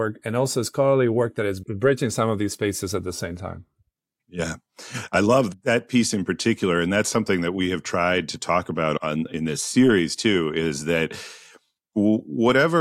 work and also scholarly work that is bridging some of these spaces at the same time. Yeah. I love that piece in particular. And that's something that we have tried to talk about on in this series too, is that w- whatever